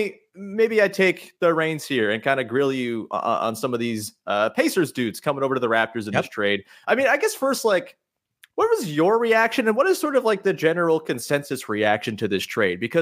maybe I take the reins here and kind of grill you uh, uh, on some of these uh, Pacers dudes coming over to the Raptors in yep. this trade. I mean, I guess first, like, what was your reaction and what is sort of like the general consensus reaction to this trade? Because